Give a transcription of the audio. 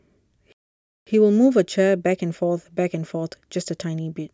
he will move a chair back and forth back and forth just a tiny bit